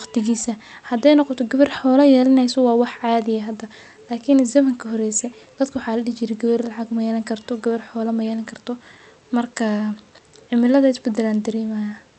narka is badal ayaan dareemaya.